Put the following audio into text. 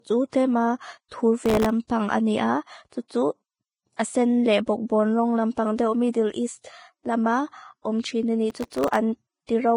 tu te ma turve lampang ania, tu tu asen le bok bonlong lampang deo Middle East, rama om tijin ani, tu tu an tirawa,